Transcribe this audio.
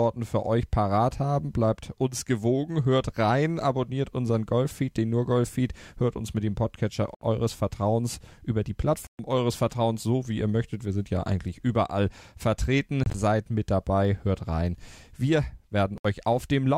für euch parat haben. Bleibt uns gewogen, hört rein, abonniert unseren Golffeed, den Nurgolf-Feed, hört uns mit dem Podcatcher eures Vertrauens über die Plattform eures Vertrauens, so wie ihr möchtet. Wir sind ja eigentlich überall vertreten. Seid mit dabei, hört rein. Wir werden euch auf dem